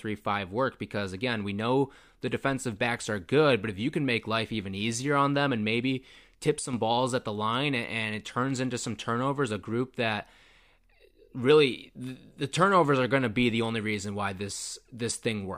three five work because again, we know the defensive backs are good, but if you can make life even easier on them and maybe tip some balls at the line and it turns into some turnovers, a group that really the turnovers are going to be the only reason why this this thing